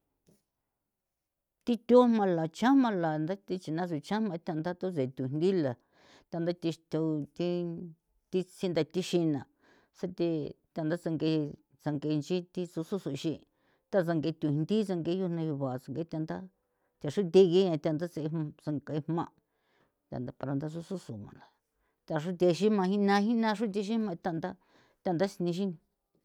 thi thu jma la chajma la nthethichuna sechaa jma tja ntha thu se tujndi la tha ntha the tjo thi tsi nda thixin na tsuthe tha ndasang'e sang'e nchi thi thosusu xin tha sang'e tujndi sang'e junegua nge thanda tha xruthin gi e thanduse'e sang'e jma thanda para ntha thosusu jmala thaxruthe xi jma jina jina xru thi xi jma thanda thanda nexi.